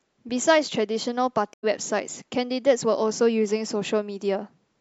besides traditional party websites candidates were also using social media